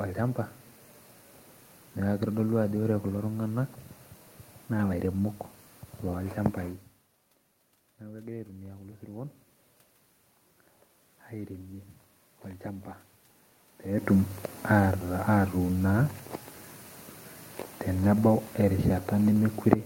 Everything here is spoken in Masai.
olchamba, neeku kitodolu ajo ore kulo tung'anak, naa lairemok lolchambai. Neeku kegirai aitumia kulo sirkon, airemie olchamba petum atuun naa, tenebau erishata nemekure